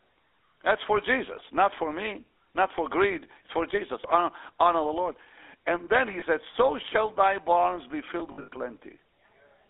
That's for Jesus, not for me, not for greed. It's for Jesus. Honor, honor the Lord. And then he said, So shall thy barns be filled with plenty.